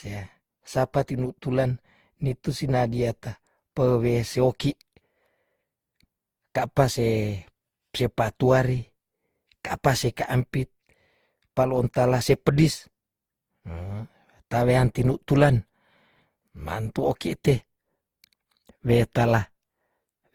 sapa tinutulan nitu sinadiata pewe sioki, kapa se- sepatuari kapa se ka ampit pa lonta lase pedis ta wean tinutulan ma antu oki te, weta la